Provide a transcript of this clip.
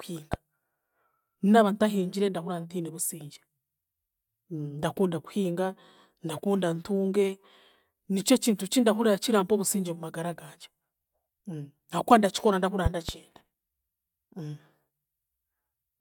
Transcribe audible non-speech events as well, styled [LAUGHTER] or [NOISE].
kuhinga, naaba ntahingire ndahurira ntiine busingye, [HESITATION] ndakunda kuhinga, ndakunda ntunge, nikyo kintu kindahurira kirampa obusingye mumagara gangye, ahaakuba ndakikora ndahurira nda kyenda.